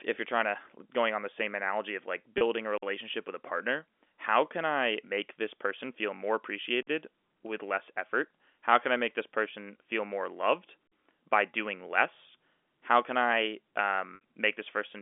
if you're trying to going on the same analogy of like building a relationship with a partner, how can I make this person feel more appreciated with less effort? How can I make this person feel more loved by doing less? How can I um, make this person